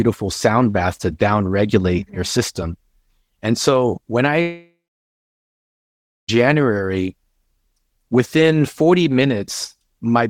beautiful sound bath to down regulate your mm-hmm. system. And so when I January, within 40 minutes, my